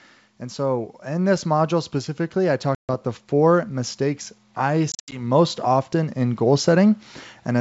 and so in this module specifically i talk about the four mistakes i see most often in goal setting and